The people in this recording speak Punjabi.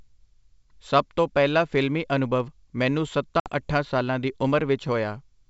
ਸਭ ਤੋਂ ਪਹਿਲਾ ਫਿਲਮੀ ਅਨੁਭਵ ਮੈਨੂੰ ਸੱਤਾਂ-ਅੱਠਾਂ ਸਾਲਾਂ ਦੀ ਉਮਰ ਵਿਚ ਹੋਇਆ.